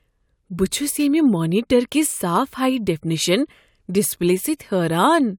بہٕ چھس ییمہ مانیٹر کس صاف ہائی ڈیفنیشن ڈسپلے سۭتۍ حیران۔